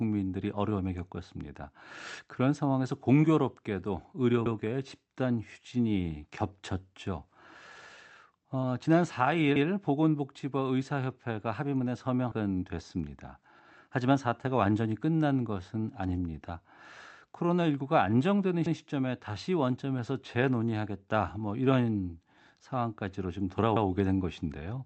국민들이 어려움을 겪었습니다. 그런 상황에서 공교롭게도 의료계의 집단 휴진이 겹쳤죠. 어, 지난 4일 보건복지부 의사협회가 합의문에 서명하면서 일단락은 됐습니다. 하지만 사태가 완전히 끝난 것은 아닙니다. 코로나19가 안정되는 시점에 다시 원점에서 재논의하겠다. 뭐 이런 상황까지로 지금 돌아오게 된 것인데요.